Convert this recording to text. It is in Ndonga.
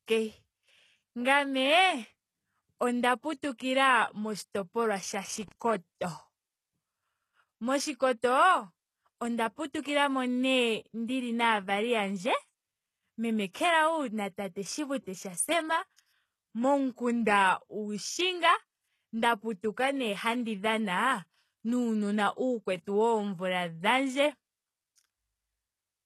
ngame onda putukila moshitopolwa sha oshikoto. moshikoto onda putukilamo nee ndili naavali yandje meme kelawu na tate shivute sha sam momukunda uushinga nda putuka nee handi dhana nuunona uukwetu woomvula dhandje.